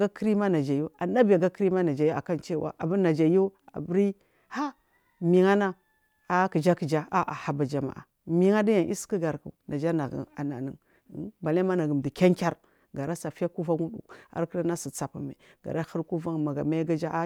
dukurin ma naja yu nabiga kurin ma najayu akanduwa naja yu aburi ha mingu anara ah kija kija haba jama'a mingana duyi yisuku gariku naja ananung balima nagu mdu kinkir garasa fiya kura udu akurana su tsapumai garahuri kuvan manayi mai ah